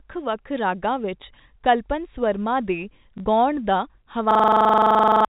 ਵੱਖ ਵੱਖ ਰਾਗਾਂ ਵਿੱਚ ਕਲਪਨਸਵਰਮਾਂ ਦੇ ਗਾਉਣ ਦਾ ਹਵਾਲਾ